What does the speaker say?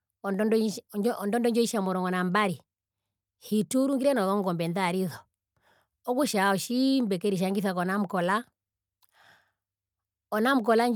ondondo oitja ondondo ndji oitjamurongo nambari hituurungire nozongombe ndarizo okutja otjii mbekeritjangisa ko namcol, o namcol